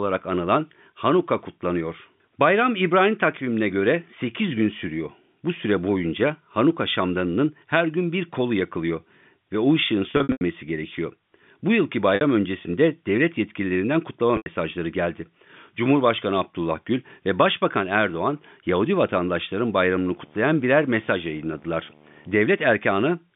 olarak anılan Hanuka kutlanıyor. Bayram İbrani takvimine göre 8 gün sürüyor. Bu süre boyunca Hanuka şamdanının her gün bir kolu yakılıyor ve o ışığın sönmemesi gerekiyor. Bu yılki bayram öncesinde devlet yetkililerinden kutlama mesajları geldi. Cumhurbaşkanı Abdullah Gül ve Başbakan Erdoğan Yahudi vatandaşların bayramını kutlayan birer mesaj yayınladılar. Devlet erkanı